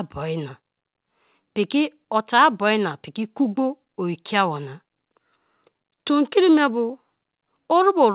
boina piki ota a boina, piki kugbo o kiao na. Tonkri me bu orubo